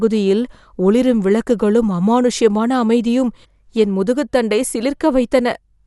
பகுதியில் ஒளிரும் விளக்குகளும் அமானுஷ்யமான அமைதியும் என் முதுகுத்தண்டை சிலிர்க்க வைத்தன.